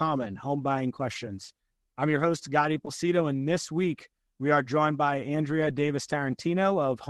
common home buying questions. I'm your host, Gotti Placido, and this week we are joined by Andrea Davis Tarantino of